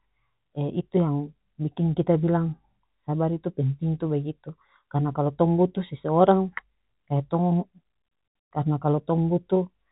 itu yang biking kita bilang sabar itu penting tu begitu karena kalo tong butuh seseorang kaya tong karena kalo tong butuh